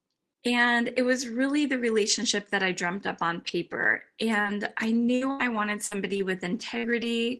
And it was really the relationship that I dreamt up on paper. And I knew I wanted somebody with integrity,